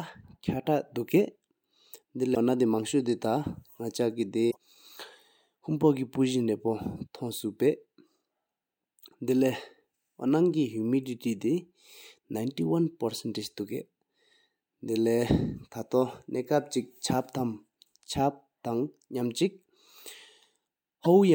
དེ་ལེའོ་ཨ་ན་དེ་མང་ཤུ་དེ་རྷ་ནག་སྤྲང་བར་ཀར་ ཧོང་པོ་སེའམ་ཡུལ་སྤྱིར། ཀི་ པུར་ཟིང་ཧ་བོ་ཐོང་ཤ་ཕ། དེ་ལེའོ་ཨ་ན་གི་ ནང་ཀེ་ ཧི་མ་དི་ཏི་དེ་དོར། དགོས། དེ་ལེའོ་ནག་སྤྲང་བར་གྱི་གྲུ་བོ་ཚུགས་ཀ་གྲྷ།